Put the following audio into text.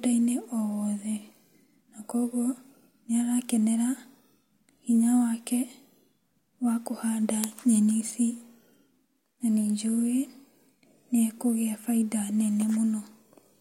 o wothe na kũoguo nĩ arakenera hinya wake wa kũhanda nyeni ici na nĩnjũĩ nĩekũgĩa bainda nene mũno.